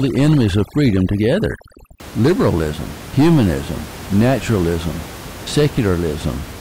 the enemies of freedom together. Liberalism, humanism, naturalism, secularism,